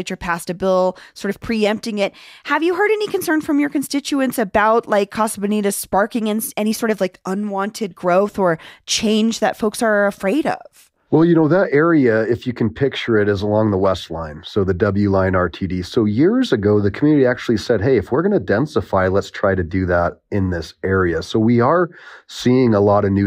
passed a bill sort of preempting it have you heard any concern from your constituents about like casa bonita sparking in any sort of like unwanted growth or change that folks are afraid of well, you know, that area, if you can picture it, is along the West Line, so the W Line RTD. So years ago, the community actually said, hey, if we're going to densify, let's try to do that in this area. So we are seeing a lot of new